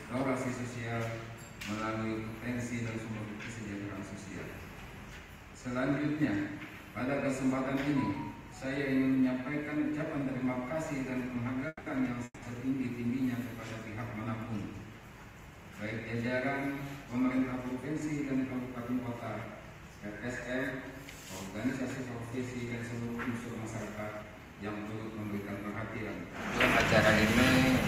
restorasi sosial melalui potensi dan sumber kesejahteraan sosial. Selanjutnya, pada kesempatan ini, saya ingin menyampaikan ucapan terima kasih dan penghargaan yang setinggi-tingginya kepada pihak manapun, baik jajaran pemerintah provinsi dan kabupaten kota, RSM, organisasi profesi dan seluruh unsur masyarakat yang turut memberikan perhatian. acara ini